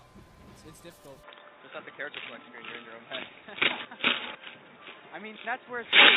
it's, difficult. Just not the character You're in your own head. I mean, that's where. It's,